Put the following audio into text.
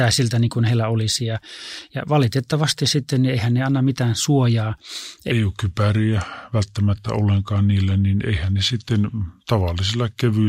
siltä, niin kuin heillä olisi ja, ja valitettavasti sitten niin eihän ne anna mitään suojaa ei ole kypäriä välttämättä ollenkaan niillä, niin eihän ne sitten tavallisilla kevyillä,